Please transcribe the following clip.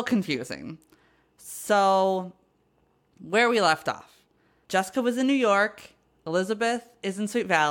confusing. So where we left off. Jessica was in New York. Elizabeth is in Sweet Valley